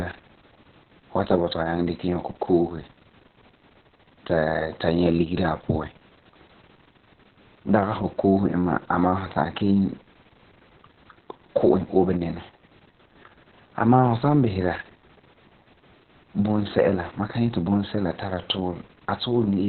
fu wa ta bɔta ti fu ukɛ koose ta nyɛ ligeri a puan. Dagi fu loose e ma'a amaa fu ta'am ken ku e obe ninɔ, amaa fu san bisera bunsɛla, ma ka nyɛ ti bunsɛla tari tuulum., a tuulum de la